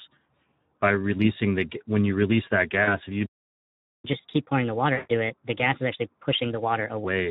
by releasing the when you release that gas if you just keep pouring the water into it the gas is actually pushing the water away